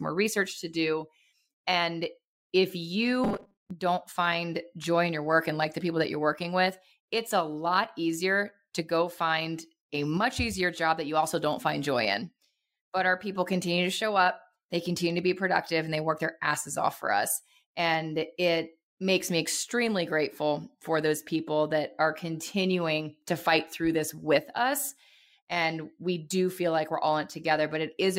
more research to do and if you don't find joy in your work and like the people that you're working with it's a lot easier to go find a much easier job that you also don't find joy in but our people continue to show up they continue to be productive and they work their asses off for us and it makes me extremely grateful for those people that are continuing to fight through this with us. And we do feel like we're all in it together, but it is a